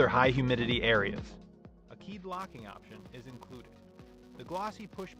high humidity areas. A keyed locking option is included. The glossy push